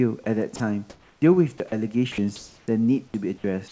at that time deal with the allegations that need to be addressed